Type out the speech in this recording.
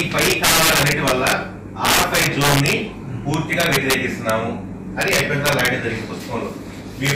ఈ పై కారణాలన్నిటి వల్ల are five zone ని పూర్తిగా వ్యతిరేకిస్తున్నాము అని అభ్యర్థన రాయడం జరిగింది పుస్తకంలో మీరు